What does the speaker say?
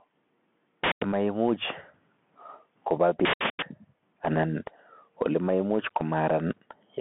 olemaimuch kopa beek anan olemaimuch komaran